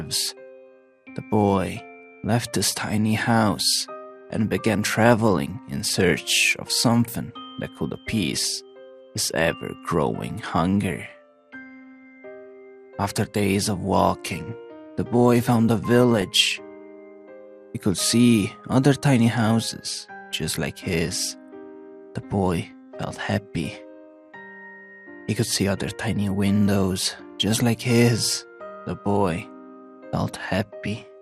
the boy left his tiny house and began traveling in search of something that could appease his ever growing hunger. After days of walking, the boy found a village. He could see other tiny houses just like his. The boy felt happy. He could see other tiny windows just like his. The boy felt happy.